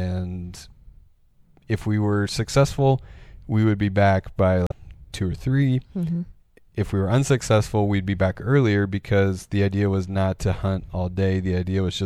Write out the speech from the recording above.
and if we were successful, we would be back by two or 3 mm-hmm. If we were unsuccessful, we'd be back earlier because the idea was not to hunt all day. The idea was